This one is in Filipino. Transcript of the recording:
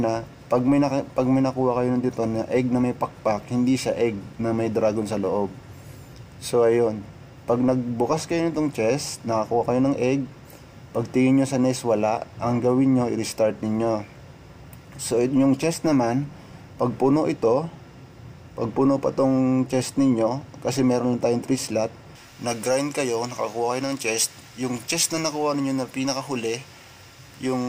na. Pag may, naka, pag may nakuha kayo dito na egg na may pakpak, hindi siya egg na may dragon sa loob. So, ayun. Pag nagbukas kayo nitong chest, nakakuha kayo ng egg, pag tingin niyo sa nest wala, ang gawin niyo i-restart niyo. So, yung chest naman, pag puno ito, pag puno pa tong chest ninyo, kasi meron tayong 3 slot, nag-grind kayo, nakakuha kayo ng chest, yung chest na nakuha ninyo na pinakahuli, yung